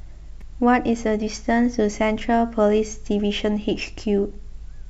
what is the distance to Central Police Division H Q